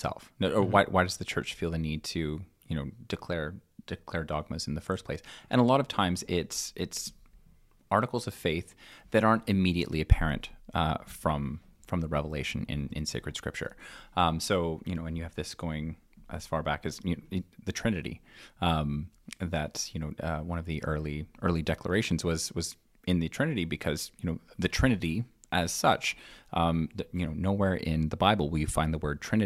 itself. or mm-hmm. why, why does the church feel the need to, you know, declare declare dogmas in the first place. And a lot of times it's it's articles of faith that aren't immediately apparent uh, from from the revelation in, in sacred scripture. Um, so you know, and you have this going as far back as you know, the Trinity. Um, that you know, uh, one of the early early declarations was was in the Trinity because you know the Trinity as such. Um, you know, nowhere in the Bible will you find the word Trinity,